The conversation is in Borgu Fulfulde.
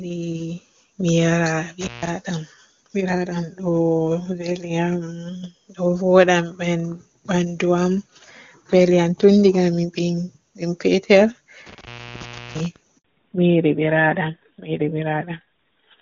yiɗi mi yara biradam. Biradam ɗo veli am ɗo vodam ben-banɗo am, veli am. Ton diga mi ɓingel petel mi yiɗi biradam mi yiɗi biradam,